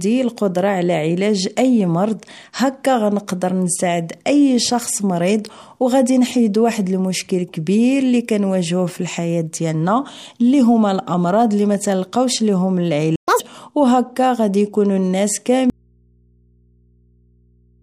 القدرة على علاج اي مرض هكا غنقدر نساعد اي شخص مريض و غادي نحيدو واحد المشكيل كبير لكنواجهوه فالحياة ديالنا اللي هما الامراض اللي ماتنلقاوش ليهم العلاج و هكا غادي يكونو الناس كاملين